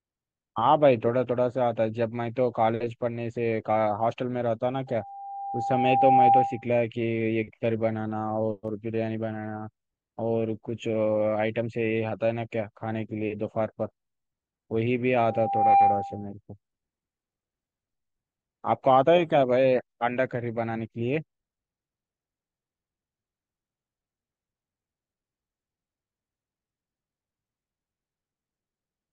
हाँ भाई थोड़ा थोड़ा सा आता है जब मैं तो कॉलेज पढ़ने से का हॉस्टल में रहता ना क्या उस समय तो मैं तो सीख लिया कि ये करी बनाना और बिरयानी बनाना और कुछ आइटम से ये आता है ना क्या खाने के लिए दोपहर पर वही भी आता थोड़ा थोड़ा सा मेरे को आपको आता है क्या भाई अंडा करी बनाने के लिए